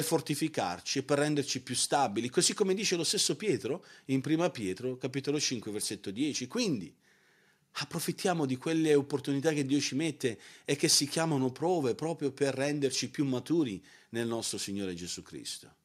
fortificarci e per renderci più stabili, così come dice lo stesso Pietro in 1 Pietro capitolo 5 versetto 10. Quindi approfittiamo di quelle opportunità che Dio ci mette e che si chiamano prove proprio per renderci più maturi nel nostro Signore Gesù Cristo.